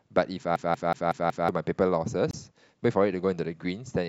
but if I to my paper loses wait for it to go into the green then